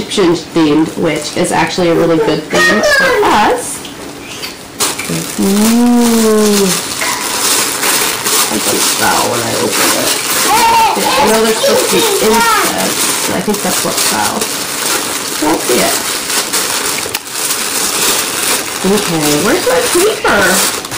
Egyptian themed, which is actually a really good theme for us. Ooh. Something fell when I opened it. I know they're supposed to be insects, but I think that's what fell it. Okay, where's my paper?